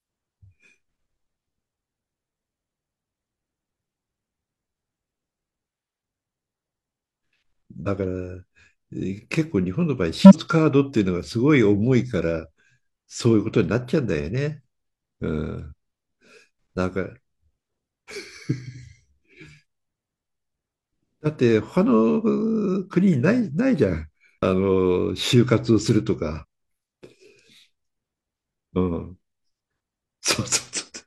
だから、えー結構日本の場合、新卒カードっていうのがすごい重いから、そういうことになっちゃうんだよね。うん。なんか、だって他の国にない、ないじゃん。あの、就活をするとか、うん、そうそうそ